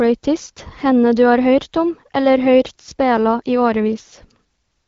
blokkfløytist, henne du har høyrt om , eller høyrt spela, i årevis.